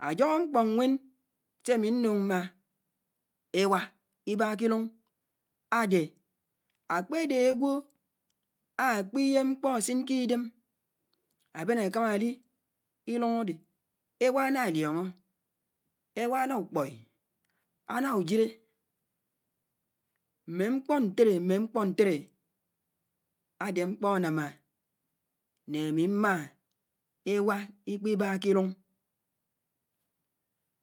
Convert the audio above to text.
Ájóhó mkpó ñwén sémì ñùñ mmá éwá kílùñ ádé ákpédé ágwò ákpíhé mkpó ásín kídém ábén ákámá álí ílùñ ádé, éwá áná lióñó, éwá áná ùkpói, áná ùsíré, mmé mkpó ñtéré, mmé mkpó ñtéré, ádé mkpó ánámá némí mmá éwá íkpíbá kírùñ.